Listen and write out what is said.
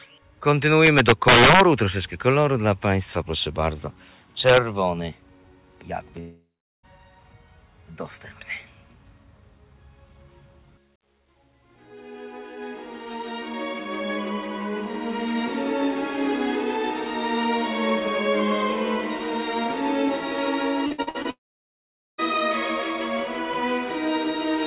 Kontynuujemy do koloru, troszeczkę koloru dla Państwa, proszę bardzo. Czerwony, jakby dostępny.